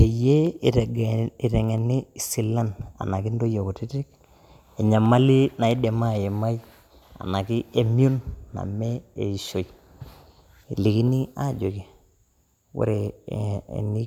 Peiye eitengeni isilan anaake ntoiye kutiti enyamali naidim aimai anaake emion name eishoi ,elikini aajoki ore